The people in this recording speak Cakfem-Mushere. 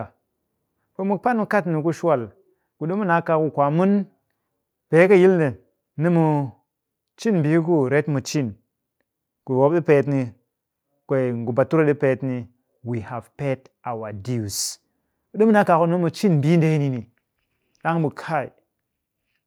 nga. Ɓe mu pan mu kat ni ku shwal, ku ɗi mu naa kaaku kwaamun pee kɨ yil nde nimu cin mbii ku ret mu cin ku mop ɗi peet ni, kwee ngu bature ɗi peet ni, we have paid our dues. Ɓe ɗimu naa kaaku nimu cin mbii ndeeni ni, ɗang ɓe kai,